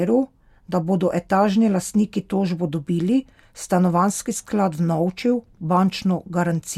da bodo etažni lastniki tožbo dobili, stanovanjski sklad vnovčil bančno garancijo